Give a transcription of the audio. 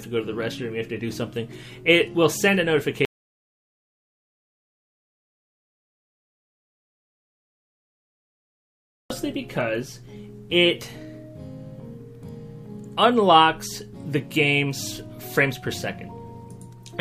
to go to the restroom, you have to do something, it will send a notification Mostly because it unlocks the game's frames per second.